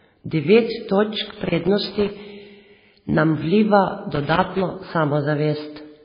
Devet točk prednosti nam vliva dodatno samozavest.